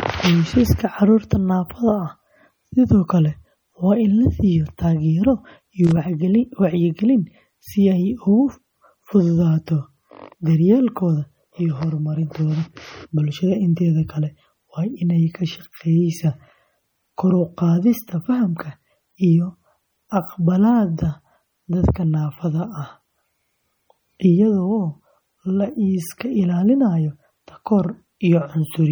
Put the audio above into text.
Qoysaska carruurta naafada ah sidoo kale waa in la siiyo taageero iyo wacyigelin si ay ugu fududaato daryeelkooda iyo horumarintooda. Bulshada inteeda kale waa in ay ka shaqeysaa kor u qaadista fahamka iyo aqbalaadda dadka naafada ah, iyadoo la iska ilaalinayo takoor iyo